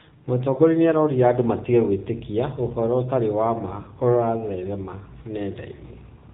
Mũtongoria nĩaroria andũ matige gwĩtĩkia ũhoro ũtarĩ wa ma ũrĩa ũratherema nenda-inĩ